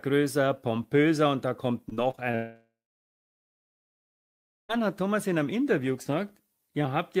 größer, pompöser und da kommt noch einer Jahren hat Thomas in einem Interview gesagt, ihr habt